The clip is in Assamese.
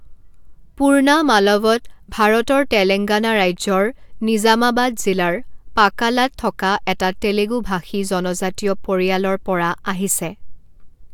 পূৰ্ণা মালৱত ভাৰতৰ তেলেঙ্গানা ৰাজ্যৰ নিজামাবাদ জিলাৰ পাকালাত থকা এটা তেলেগু ভাষী জনজাতীয় পৰিয়ালৰ পৰা আহিছে।